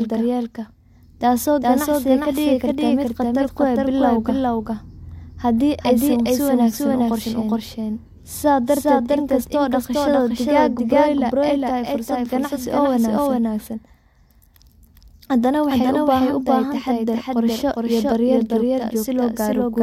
daryeelka, taasoo ganacsiga ka dhigi karta mid khatar ku ah dadka bilowga ah haddii aysan si wanaagsan u qorsheyn. Sidaas darteed, in kastoo dhaqashada digaagga broiler ay tahay fursad ganacsi oo wanaagsan, haddana waxay u baahan tahay taxaddar, qorshe iyo daryeel joogto ah si loo